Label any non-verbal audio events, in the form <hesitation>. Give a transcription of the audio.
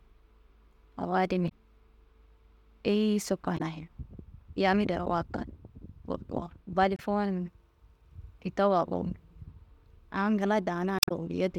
awo adi eyiyiso koyina ye, yamndewa kal <hesitation> bali fuwun kitawaro aa ngla daana